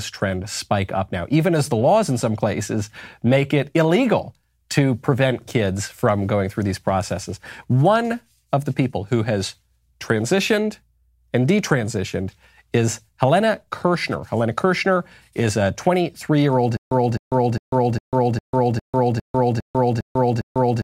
trend spike up now, even as the laws in some places make it illegal to prevent kids from going through these processes. One of the people who has transitioned and detransitioned is Helena Kerschner. Helena Kerschner is a 23 year old